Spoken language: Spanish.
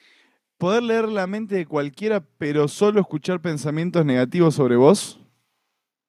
¿poder leer la mente de cualquiera pero solo escuchar pensamientos negativos sobre vos?